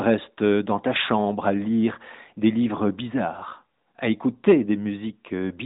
restes euh, dans ta chambre à lire des livres bizarres, à écouter des musiques euh,